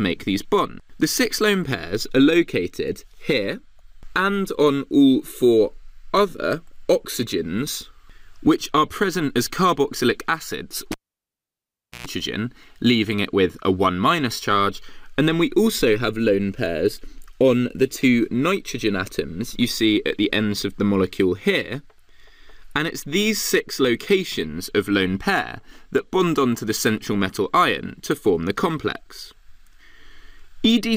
make these bonds. The six lone pairs are located here and on all four other oxygens, which are present as carboxylic acids, hydrogen, leaving it with a 1 minus charge. And then we also have lone pairs on the two nitrogen atoms you see at the ends of the molecule here. And it's these six locations of lone pair that bond onto the central metal ion to form the complex.